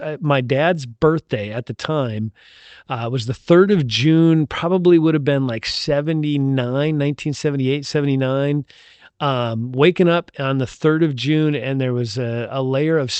uh, my dad's birthday at the time. Uh, was the 3rd of June, probably would have been like 79, 1978, 79. Um, waking up on the 3rd of June and there was a, a layer of